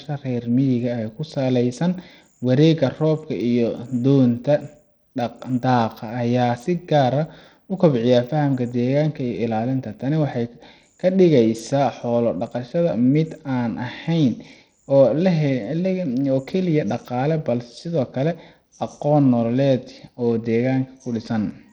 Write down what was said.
reer miyiga ee ku saleysan wareegga roobka iyo doontada daaqa ayaa si gaar ah u kobcisa fahamka deegaanka iyo ilaalintiisa. Tani waxay ka dhigeysaa xoolo dhaqashada mid aan ahayn oo keliya dhaqaale balse sidoo kale aqoon nololeed oo deegaanka ku dhisan.